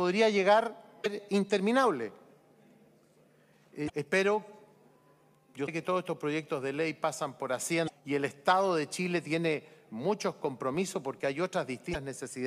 podría llegar ser interminable. Eh, espero, yo que todos estos proyectos de ley pasan por Hacienda y el Estado de Chile tiene muchos compromisos porque hay otras distintas necesidades.